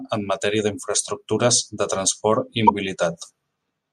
en matèria d'infraestructures de transport i mobilitat.